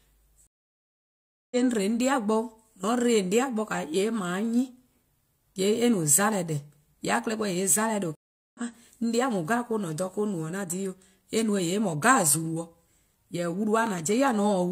a 'an dhih 'o, :mor :on no-eh :yee' eh :mor :zulu 'jeh 'o. jorwor: :wlu-a :a pobo-a ya :mor :on :taa wlu, eh no-eh :an no